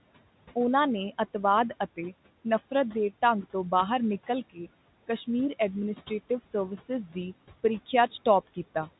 ਉਨ੍ਹਾਂ ਨੇ ਅੱਤਵਾਦ ਅਤੇ ਨਫਰਤ ਦੇ ਢੰਗ ਤੋਂ ਬਾਹਰ ਨਿਕਲ ਕੇ ਕਸ਼ਮੀਰ ਐਡਮਨਿਸਟ੍ਰੇਟਿਵ ਸਰਵਿਸ ਦੀ ਪ੍ਰੀਖਿਆ ਚ ਟਾਪ ਕੀਤਾ ਹੈ।